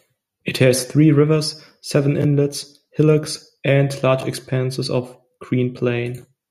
It has three rivers, seven inlets, hillocks and large expanses of green plain.